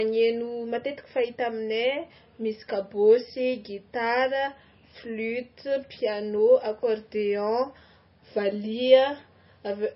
magneno matetika fahita aminay: misy kabôsy, gitara, flûte, piano, accordéon, valiha, avy eo